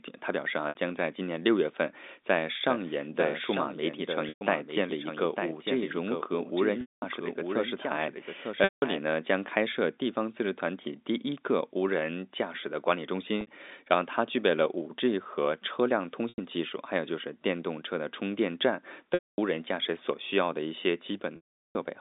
它表示啊，将在今年六月份在上岩的数码媒体城一带建立一个五 G 融合无人驶的一个测试台。然里呢，将开设地方自治团体第一个无人驾驶的管理中心。然后它具备了五 G 和车辆通信技术，还有就是电动车的充电站等无人驾驶所需要的一些基本的备